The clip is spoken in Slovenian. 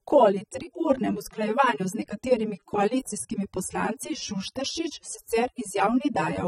okoli triurnem usklajevanju z nekaterimi koalicijskimi poslanci Šušteršič sicer izjav ni dajal.